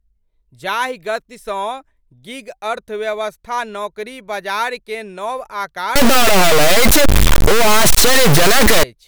जाहि गतिसँ गिग अर्थव्यवस्था नौकरी बाजारकेँ नव आकार दऽ रहल अछि ओ आश्चर्यजनक अछि।